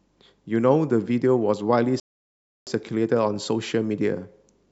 you know the video was widely circulated on social media